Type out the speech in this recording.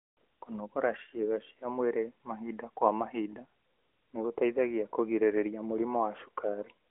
Kũnogora cĩiga cia mwĩri mahinda kwa mahinda nĩguteithagia kũgĩrĩrĩria mũrimũ wa cukari.